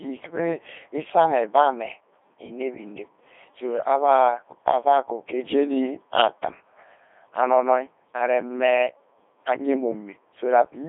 kufa isang Eba-me inep-inep so abe ku-ke jeni aatum, anonoid areme anye-me omee so that igbe